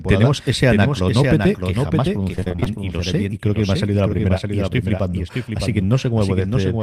temporada. Tenemos ese anacronópete que jamás pronunciaré bien y lo sé, y creo que me ha salido la primera y estoy flipando, así que no sé cómo voy a ser